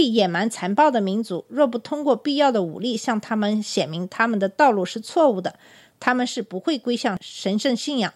野蛮残暴的民族，若不通过必要的武力向他们显明他们的道路是错误的，他们是不会归向神圣信仰